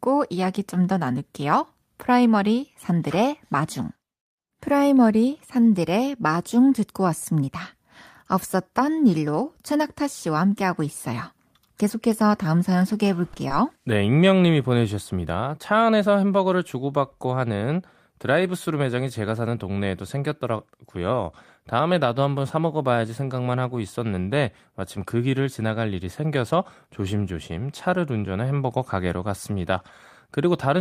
듣고 이야기 좀 더 나눌게요. 프라이머리 산들의 마중. 프라이머리 산들의 마중 듣고 왔습니다. 없었던 일로 최낙타 씨와 함께하고 있어요. 계속해서 다음 사연 소개해 볼게요. 네, 익명님이 보내주셨습니다. 차 안에서 햄버거를 주고받고 하는 드라이브스루 매장이 제가 사는 동네에도 생겼더라고요. 다음에 나도 한번 사 먹어봐야지 생각만 하고 있었는데 마침 그 길을 지나갈 일이 생겨서 조심조심 차를 운전해 햄버거 가게로 갔습니다. 그리고 다른